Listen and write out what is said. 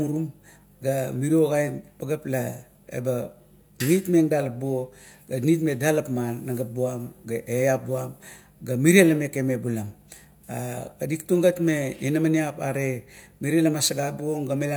murum, ga miro kaen pagea laba nitmeng dalap ma nagap buam ga eap buam ga mire la meke me bulam. A kadik tung gat me inamaniap mire la masagabuong ga mela